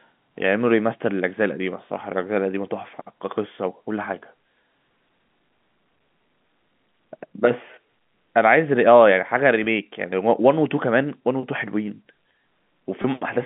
يعملوا ريماستر للاجزاء القديمه الصراحه الاجزاء القديمه تحفه كقصه وكل حاجه بس انا عايز ري... اه يعني حاجه ريميك يعني 1 و 2 كمان 1 و 2 حلوين وفيهم احداث